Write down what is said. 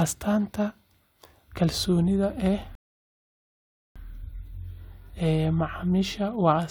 astaanta kalsoonida ee